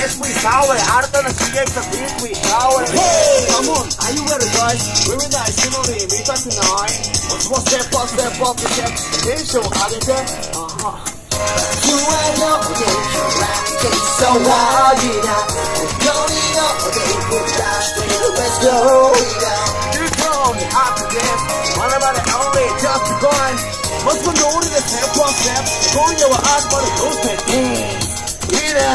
fresh, we sour, out of the CX, of beat, we sour. Hey! Come on, are you ready, guys? We're in the cinema up, step up, step up, step up. It's your holiday. Uh-huh. You ain't no okay, right? Okay, so why are you not going up? Okay, put that straight away, let's go. You know me how to dance. One about it only just begun. Must go know the step by step. Going your eyes for the ghost and dance. Yeah.